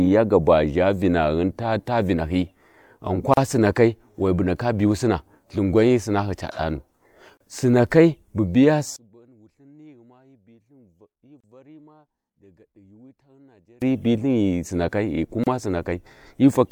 yaba zha Vinaghun ta taa vinahi ghankwa Sinnakai mi bu ndaka buyu Sinna lthin gwan hi Sinahi ca danu Sinakai bu biya Subu wulthin nighuma Wu bilthin hi vani ma daga di yuuwi tagh Nageriyi. Hi bithin ghi Sinakhai ghi Kuma Sinnakai hi tashi